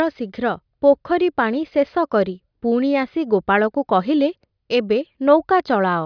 ଶୀଘ୍ର ପୋଖରୀ ପାଣି ଶେଷ କରି ପୁଣି ଆସି ଗୋପାଳକୁ କହିଲେ, ଏବେ ନୌକା ଚଳାଅ ।